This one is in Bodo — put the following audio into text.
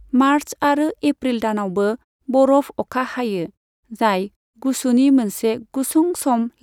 मार्च आरो एप्रिल दानावबो बरफ अखा हायो, जाय गुसुनि मोनसे गुसुं सम